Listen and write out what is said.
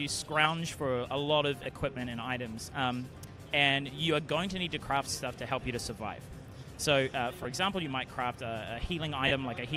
scrounge for a lot of equipment and items, um, and you are going to need to craft stuff to help you to survive. So, uh, for example, you might craft a, a, healing item like a